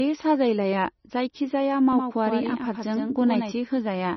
साजायलाया जायखिजाया मावख'आरि आफादजों गनायथि होजाया।